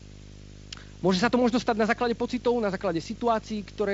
Môže sa to možno stať na základe pocitov, na základe situácií, ktoré